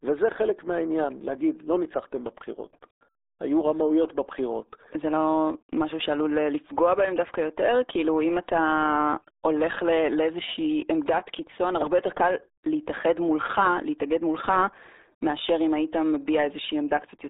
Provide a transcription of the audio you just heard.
וזה חלק מהעניין, להגיד, לא ניצחתם בבחירות. היו רמאויות בבחירות. זה לא משהו שעלול אה, לפגוע בהם דווקא יותר? כאילו, אם אתה הולך לאיזושהי עמדת קיצון, הרבה יותר קל להתאחד מולך, להתאגד מולך, מאשר אם היית מביע איזושהי עמדה קצת